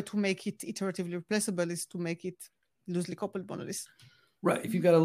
to make it iteratively replaceable is to make it loosely coupled monolith. Right. If you've got a